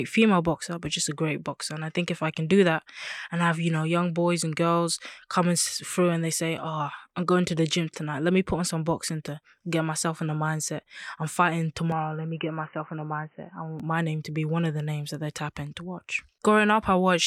female boxer, but just a great boxer. And I think if I can do that, and have you know young boys and girls coming through and they say, "Oh, I'm going to the gym tonight. Let me put on some boxing to get myself in the mindset. I'm fighting tomorrow. Let me get myself in the mindset. I want my name to be one of the names that they tap in to watch. Growing up, I watched,